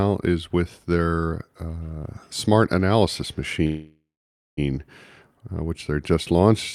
is with their uh, smart analysis machine, uh, which they're just launched